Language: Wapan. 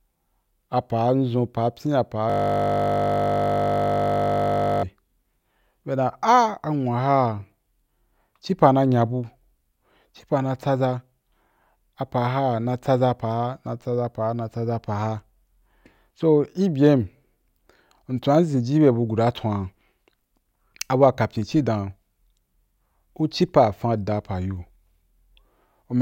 a pa a zun pa pyi’a, pa be dan a ti a nwu’a ci a na nyabu, ci pa na tsaza apa ha na tsana pa, na tsaza pa, na tsaza pa ha so i mbyam nchon a nzinji i bya bya bu guda a twan a bua capyin ci dan u ci pa fan dah pa ui u